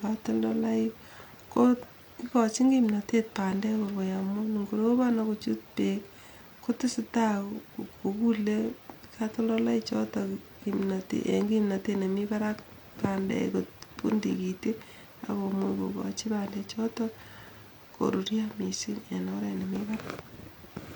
katoltoloik ko igochin kimnatet pandeek amun ingoropon ak kochut peek kotesetaa kogule katoltoloichoton en kimnatet nemi parak pandeek kopun tigitik ak komuch kogochi pandechotok koruryo misiing' en oret nemi parak.